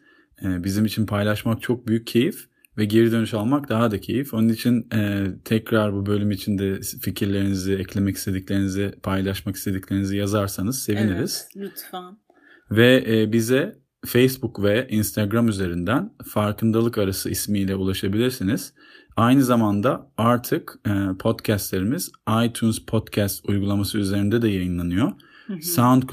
Ee, bizim için paylaşmak çok büyük keyif ve geri dönüş almak daha da keyif. Onun için e, tekrar bu bölüm için de fikirlerinizi, eklemek istediklerinizi, paylaşmak istediklerinizi yazarsanız seviniriz. Evet, lütfen. Ve e, bize Facebook ve Instagram üzerinden Farkındalık Arası ismiyle ulaşabilirsiniz. Aynı zamanda artık e, podcastlerimiz iTunes Podcast uygulaması üzerinde de yayınlanıyor.